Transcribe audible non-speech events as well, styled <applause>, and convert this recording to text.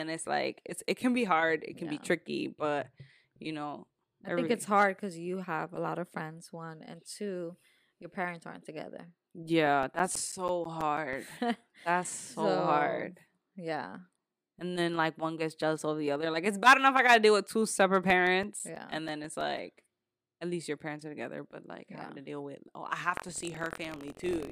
then it's like, it's, it can be hard. It can yeah. be tricky, but you know, I think it's hard because you have a lot of friends, one, and two, your parents aren't together. Yeah, that's so hard. <laughs> that's so, so hard. Yeah and then like one gets jealous of the other. Like it's bad enough I gotta deal with two separate parents. Yeah. And then it's like at least your parents are together, but like yeah. I have to deal with oh, I have to see her family too,